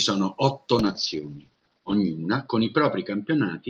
sono otto nazioni, ognuna con i propri campionati